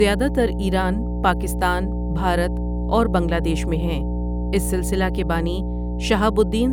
زیادہ تر ایران، پاکستان، بھارت اور بنگلہ دیش میں ہیں اس سلسلہ کے بانی شہاب الدین